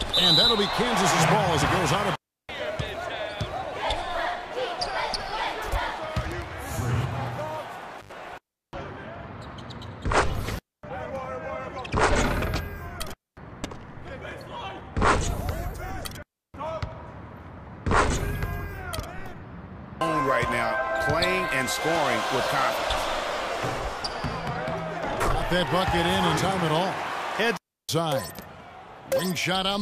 and that'll be Kansas's ball as it goes out of right now, playing and scoring with confidence. Got that bucket in in time at all. Head side. Wing shot on